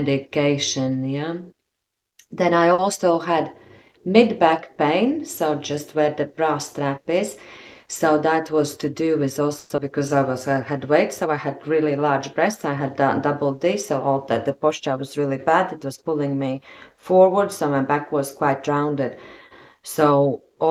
medication. Yeah. Then I also had mid-back pain, so just where the bra strap is. So that was to do with also because I was I had weight, so I had really large breasts. I had double D, so all that the posture was really bad. It was pulling me forward, so my back was quite rounded. So